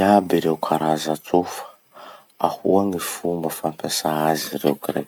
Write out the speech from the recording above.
iaby ireo karaza tsofa? Ahoa gny fomba fampiasà azy rey